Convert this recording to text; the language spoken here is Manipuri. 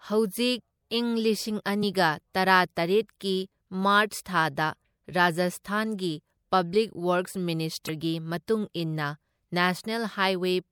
ꯍꯧꯖꯤꯛ ꯏꯪ ꯂꯤꯁꯤꯡ ꯑꯅꯤꯒ ꯇꯔꯥꯇꯔꯦꯠꯀꯤ ꯃꯥꯔꯆ ꯊꯥꯗ ꯔꯥꯖꯁꯊꯥꯟꯒꯤ ꯄꯕ꯭ꯂꯤꯛ ꯋꯔꯛꯁ ꯃꯤꯅꯤꯁꯇꯔꯒꯤ ꯃꯇꯨꯡ ꯏꯟꯅ ꯅꯦꯁꯅꯦꯜ ꯍꯥꯏꯋꯦ